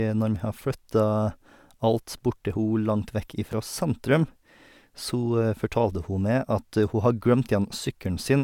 når vi har flytta alt bort til ho langt vekk ifra sentrum, så fortalte hun meg at hun har glemt igjen sykkelen sin